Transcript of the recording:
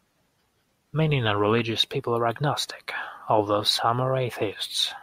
Many nonreligious people are agnostic, although some are atheists